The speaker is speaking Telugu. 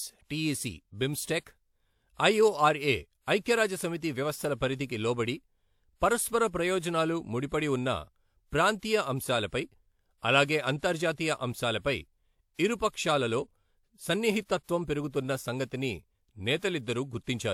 టిఇసి బిమ్స్ టెక్, ఐఒఆర్ఎ, ఐక్య రాజ్య సమితి వ్యవస్థల పరిధికి లోబడి పరస్పర ప్రయోజనాలు ముడిపడి ఉన్న ప్రాంతీయ అంశాలపై, అలాగే అంతర్జాతీయ అంశాలపై ఇరు పక్షాలలో సన్నిహితత్వం పెరుగుతున్న సంగతిని నేతలిద్దరూ గుర్తించారు.